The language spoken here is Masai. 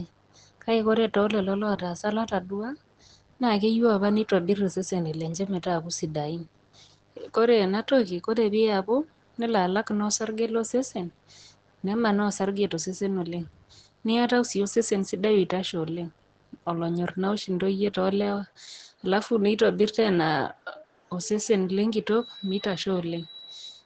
kake kore te lelo oo taasa natodua, naa keiyou opa neitobir iseseni lenye metaku sidain. Kore ena toki, oree pee iapu nelo naa alak osarge lo sesen, nemanaa naa osarge to sesesn oleng', niatau naa osesen sidai oitasho oleng'olonyor naa oshi intoyie too ilewa. Alafu neitobir naa tena osesen lenkitok meitasho oleng'